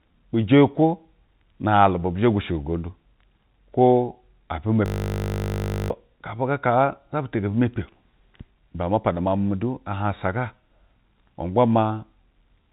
bijeyikwo na a’alu ibe bi zhe gwushigo ugondu. Kwo ebe bi zhe gwashigo ugondu. Kwo ebi mepi To, gabuga kaa za butu ebi mepi o. Ibe ama pana miauj mimi du ahansa gama gba maa,